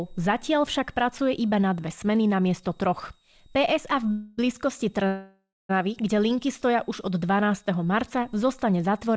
zatiaľ však pracuje iba na dve smeny na miesto troch. PSA v blízkosti Trnavy, kde linky stoja už od 12. marca, zostane zatvorená